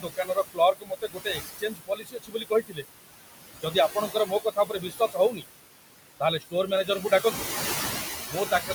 ଦୋକାନର କ୍ଲର୍କ ମତେ ଗୋଟେ ଏକ୍ସଚେଞ୍ଜ ପଲିସି ଅଛି ବୋଲି କହିଥିଲେ, ଯଦି ଆପଣଙ୍କର ମୋ' କଥା ଉପରେ ବିଶ୍ୱାସ ହଉନି, ତା'ହେଲେ ଷ୍ଟୋର ମ୍ୟାନେଜରଙ୍କୁ ଡାକନ୍ତୁ, ମୁଁ ତାଙ୍କ